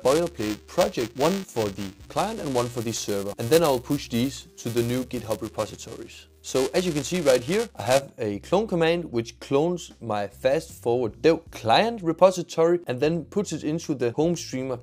boilerplate project, one for the client and one for the server. And then I will push these to the new GitHub repositories. So as you can see right here, I have a clone command which clones my fast forward dev client repository and then puts it into the home streamer